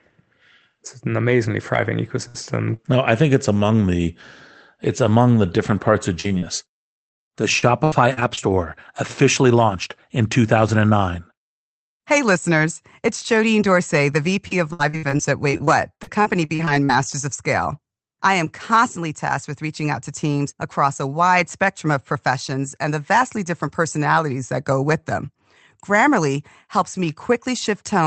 it's an amazingly thriving ecosystem no i think it's among the it's among the different parts of Genius. The Shopify App Store officially launched in 2009. Hey, listeners, it's Jodine Dorsey, the VP of Live Events at Wait What, the company behind Masters of Scale. I am constantly tasked with reaching out to teams across a wide spectrum of professions and the vastly different personalities that go with them. Grammarly helps me quickly shift tones